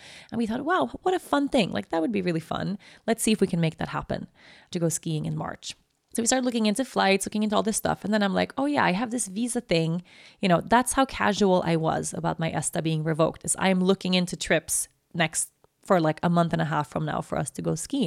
And we thought, wow, what a fun thing. Like, that would be really fun. Let's see if we can make that happen to go skiing in March. So we started looking into flights, looking into all this stuff. And then I'm like, oh yeah, I have this visa thing. You know, that's how casual I was about my ESTA being revoked, is I am looking into trips next for like a month and a half from now for us to go skiing